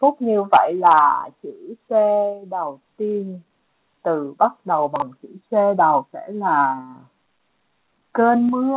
phúc như vậy là chữ C đầu tiên, từ bắt đầu bằng chữ C đầu sẽ là cơn mưa.